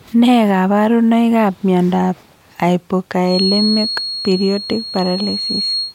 Nee kaparunoik ap miondap hypokaelemic periodic paralysis?